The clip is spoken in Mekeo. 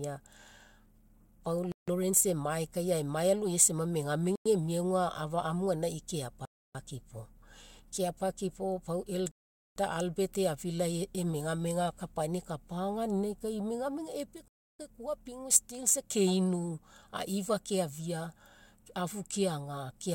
Pau lawrence emaekai, aemae aloisai megamega emia auga afa amu gainai keapakipo. Keapakipo pau elder albert eafilai emegamega kapaina ekapa ganinagai kai, megamega epea kai kua apie isa still keinu aifa keafia, afu keaga